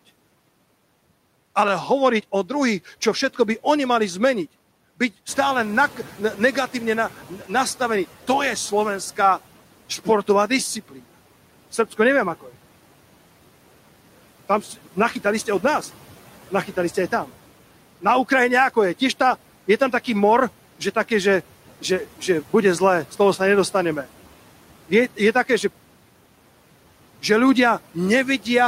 Ale hovoriť o druhých, čo všetko by oni mali zmeniť, byť stále nak- negatívne na- nastavený, to je slovenská športová disciplína. Srbsko neviem, ako je. Tam nachytali ste od nás. Nachytali ste aj tam. Na Ukrajine ako je? Tiež tá, je tam taký mor, že také, že, že, že bude zlé, z toho sa nedostaneme. Je, je také, že, že ľudia nevidia